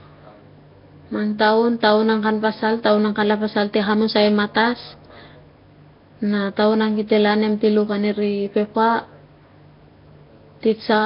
Mang taun, taun ang kan pasal taun an kanla pasal si akamusai i matas na taun kite la nem ti luk ani ri pepa, titsa